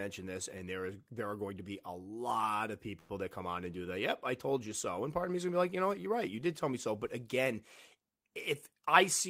mention this, and there is there are going to be a lot of people that come on and do that. Yep, I told you so. And part of me is going to be like, you know what, you're right. You did tell me so. But again, if I see